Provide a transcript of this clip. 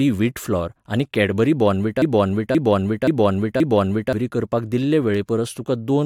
wheat flour आनी Cadbury Bournvita delivery करपाक दिल्ले वेळेपरस तुका दोन